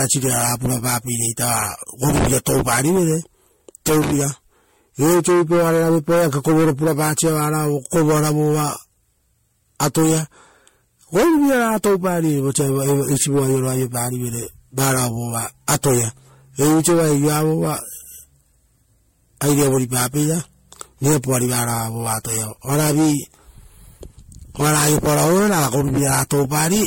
ruvaruara oara purapaiveira ra goruvira touparivere. Viapau oisio uvuipau ra araravepau eake kovoro pura paoro vova atoia, goruvira raga touparivere vosa eisi vo aioro aioparivere vara vova atoia. Viapau oisio varao a uvuapa aioro, viapau ari varao vova atoia, oara aiopaoro avauvere ra goruvira raga toupari.